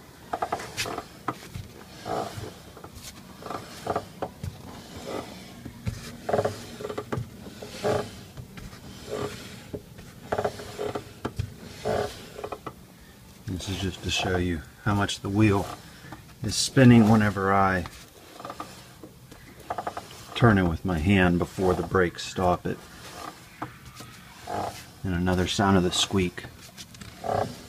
This is just to show you how much the wheel is spinning whenever I turning with my hand before the brakes stop it. And another sound of the squeak.